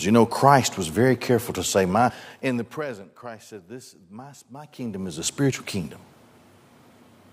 You know, Christ was very careful to say, my, in the present, Christ said, this, my, my kingdom is a spiritual kingdom.